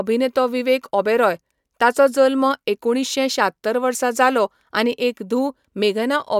अभिनेतो विवेक ओबेरॉय, ताचो जल्म एकुणीशें शात्तर वर्सा जालो आनी एक धूव मेघना